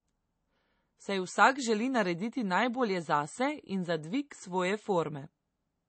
Saj vsak želi narediti najbolje zase in za dvig svoje forme.